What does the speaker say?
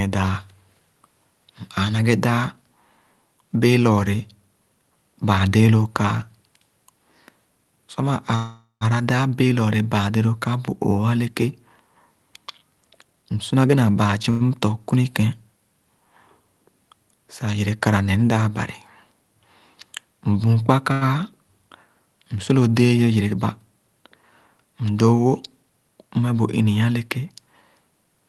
daa, m-aa na ghe dãã bẽẽ loɔrẽ baa-déé loo kan. Sor maa aara daa bẽẽ lɔɔre baa-dee loo kaa bu ooh-ooh eleké, msu na ghe na baa zum tɔ̃ kunikẽn sah yere kara ne mdaa. Bari mbüün kpa kaa, msu lo déé ye-yereba. Mdoo-wo mmeh bh ini-ii